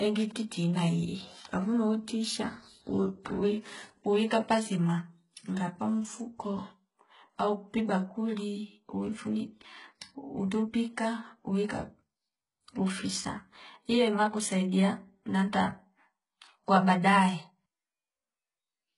engi titi nayihi avo woutisha uwe uwi uwika pazima ngapa mfuko au pi bakuli uwifuniki utupika uwika ufisa iye makusaidia nanta kwa badae